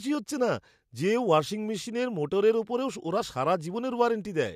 হচ্ছে না যে ওয়াশিং মেশিনের মোটরের উপরেও ওরা সারা জীবনের ওয়ারেন্টি দেয়!